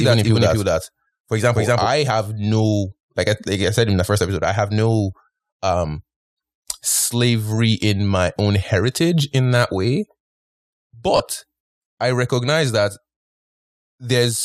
that even in people that, for example, I have no, like I, like I said in the first episode, I have no um, slavery in my own heritage in that way. But I recognize that there's